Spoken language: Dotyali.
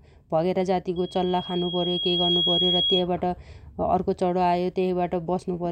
भगेरा जातीगो चल्ला खानुपर्यो र केइ गर्नुपर्यो र त्यैबाट अर्खो चणो आयो त्यैबाट बच्नुपण्यो